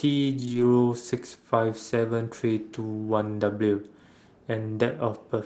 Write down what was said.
T Zero six five seven three two one W and Date of birth